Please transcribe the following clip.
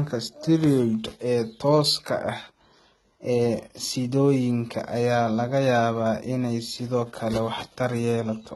steroids ee tooska ah ee siddooyinka ayaa laga yaabaa inay sidoo kale waxtar yeelato.